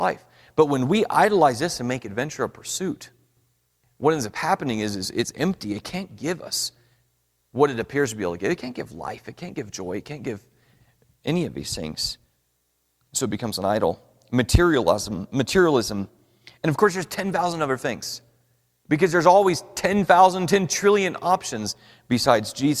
life. But when we idolize this and make adventure a pursuit, what ends up happening is, is it's empty. It can't give us what it appears to be able to give. It can't give life, it can't give joy, it can't give any of these things. So it becomes an idol. Materialism, materialism. And of course, there's 10,000 other things because there's always 10,000, 10 trillion options besides